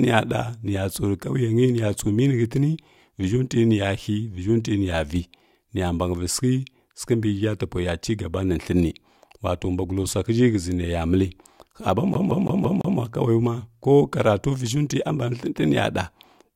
ləniya ɗa niya tsu rikauyenə niya tsu mini shətini viʒhəunt ui niya he veʒhəurtui niya vi niya bahəvi sighəi sighəi mbimbi hiya tipwaya chigaba ni thəni wato buasula suahiʒhə shəʒi naya məli həɓa mba kaluaniu ma ko karatu vi ʒhəu ntui a mbani lətinya ɗa